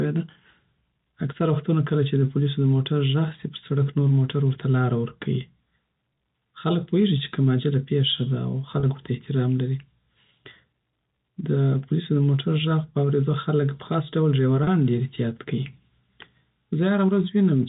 سوی ده اکثره وختونه کله چی دپولیسو دموټرږغ سی په سړک نور موټړ ورته لاره ورکوی خلک پوهیږی چی کومه عاجله پیښه ده او خلک ورته احترام لری دپولیسو دو موټر دږغ په اورید خلک او په خاص ډول ډریوران ډیر احتیاط کوی زه یی هره ورځ وینم کی